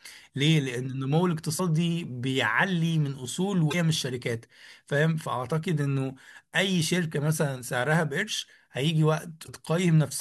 ليه لان النمو الاقتصادي بيعلي من اصول وقيم الشركات فاهم فاعتقد انه اي شركه مثلا سعرها بقرش هيجي وقت وتقيم نفسها